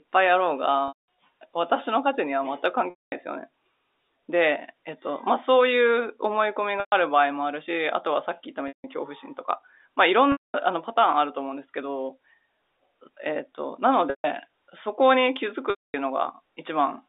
ぱいあろうが、私の価値には全く関いですよね。で、えっと、まあ、そういう思い込みがある場合もあるし、あとはさっき言ったみに恐怖心とか、まあ、いろんなあのパターンあると思うんですけど、えっと、なので、そこに気づくいうのが一番